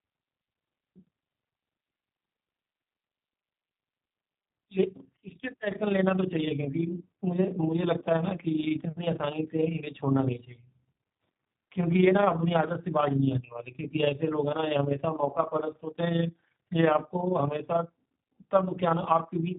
ले strict action लेना तो चाहिए क्योंकि मुझे मुझे लगता है ना कि इतनी आसानी से इन्हें छोड़ना नहीं चाहिए क्योंकि ये ना अपनी आदत से बाज नहीं आने वाले क्योंकि ऐसे लोग हैं ना ये हमेशा मौका परस्त होते हैं ये ये आपको हमेशा तब क्या ना आपके वीक